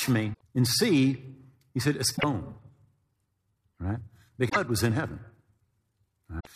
me and see. He said, A spirit bone, right? Because blood was in heaven, right?